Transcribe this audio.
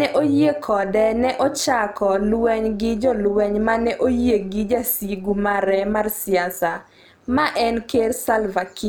oyie kode ne ochako lweny gi jolweny mane oyie gi jasigu mare mar siasa, ma en ker Salva